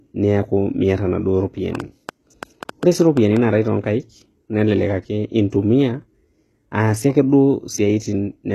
neeku miata inaduo ropiani. Ore sii iropiani naatai too nkaik nelelek ake intumia aasie akeduo isiaitin